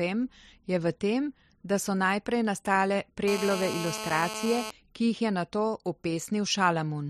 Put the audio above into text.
je v tem, da so najprej nastale Preglove ilustracije, ki jih je nato upesnil Šalamun.